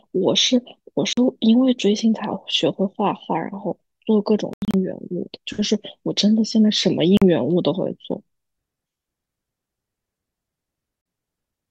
我是我是因为追星才学会画画，然后做各种应援物的，就是我真的现在什么应援物都会做。